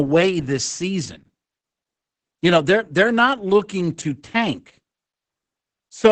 away this season. You know, they're they're not looking to tank.